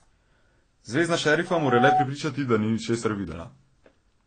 Zvezna šerifa mora le prepričati, da ni ničesar videla.